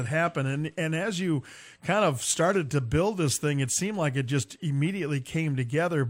that happened. And and as you kind of started to build this thing, it seemed like it just immediately came together.